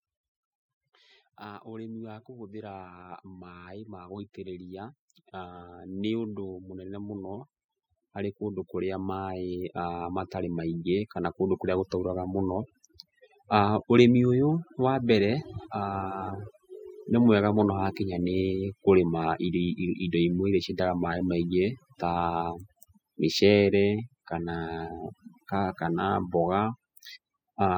Ũrĩmi wa kũhũthĩra maĩ ma gũitĩrĩria, nĩ ũndũ mũnene mũno harĩ kũndũ kũrĩa maĩ matarĩ maingĩ kana kũndũ kũrĩa gũtairaga mũno. Ũrĩmi ũyũ wa mbere, nĩ mwega mũno hakinya nĩ kũrĩma indo imwe irĩa ciendaga maĩ maingĩ ta mĩcere kana, kana mboga.